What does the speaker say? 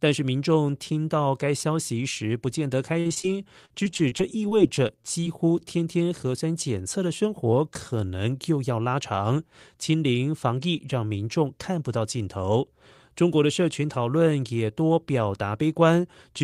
但是民众听到该消息时，不见得开心。直指这意味着几乎天天核酸检测的生活可能又要拉长。清零防疫让民众看不到尽头。中国的社群讨论也多表达悲观，直